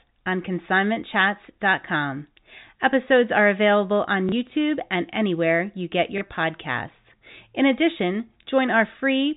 on consignmentchats.com. Episodes are available on YouTube and anywhere you get your podcasts. In addition, join our free